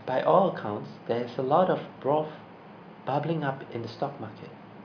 by all accounts there is a lot of bubbling up in the stock market